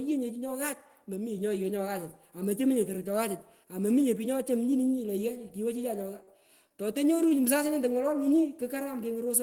moyingoi nye chi choghach mominye chi nyeyighoi choghachach amochomoi nye torot chong achach amominye pich nyochomchininyi lo igha kiwo chichai nyogha totenyorunyi msasian nyontoi ngorokunyi kuram kerosai